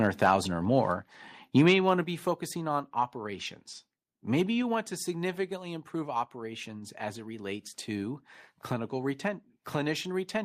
300,000 or more, you may want to be focusing on operations. Maybe you want to significantly improve operations as it relates to clinical reten- clinician retention.